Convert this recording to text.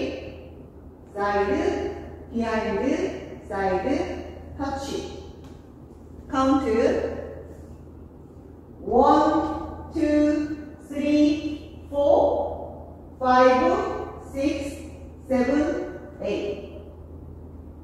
플립 사이드 비하인드 사이드 터치 카운트